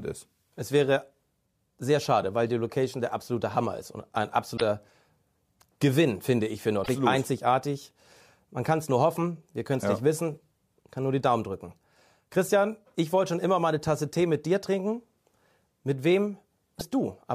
ist. Es wäre sehr schade, weil die Location der absolute Hammer ist und ein absoluter Gewinn, finde ich, für Absolut. wirklich einzigartig. Man kann es nur hoffen, wir können es ja. nicht wissen, kann nur die Daumen drücken. Christian, ich wollte schon immer mal eine Tasse Tee mit dir trinken. Mit wem würdest du